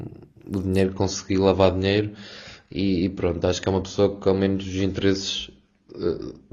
o dinheiro, conseguir lavar dinheiro e, e pronto, acho que é uma pessoa que ao menos os interesses eh,